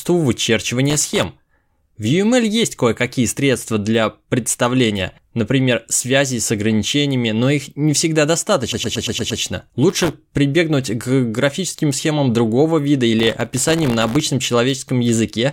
вычерчивания схем. В UML есть кое-какие средства для представления, например, связей с ограничениями, но их не всегда достаточно. Лучше прибегнуть к графическим схемам другого вида или описаниям на обычном человеческом языке,